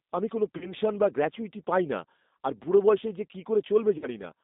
আমি কোনও পেনশন বা গ্র্যাচুইটি পাই না আর বুড়ো বয়সে যে কি করে চলবে জানি না।